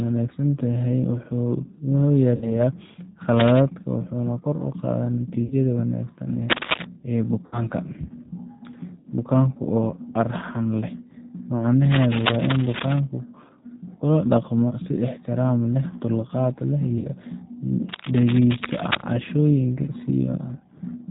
wanaagsan wuxuu yareeyaa khaladaadka, wuxuuna kor u qaadaa natiijada wanaagsan ee bukaanka. Bukaanka u arxan leh, macnaheedu waa in bukaanka lala dhaqmo si ixtiraam leh, dulqaad leh, lana dhageysto cabashooyinkiisa